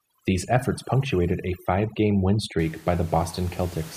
These efforts punctuated a five-game win streak by the Boston Celtics.